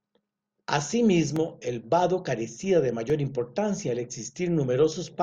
Asimismo, el vado carecía de mayor importancia al existir numerosos